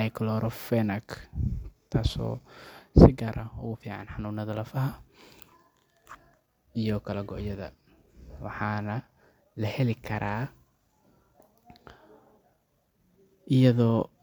diclofenac, taasoo si gaar ah ugu fiican xanuunada lafaha iyo kala goysyada, waxaana la heli karaa iyadoo